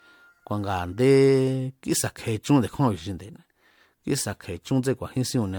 ku nga a̱nde kísa̱ kje̱echún de̱kjúánbi̱ xinde̱ne̱, kísa̱ kje̱echún tsén ku̱a̱jínsín ku̱nia